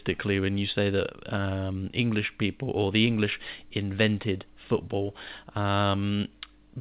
when you say that um, English people or the English invented football. Um,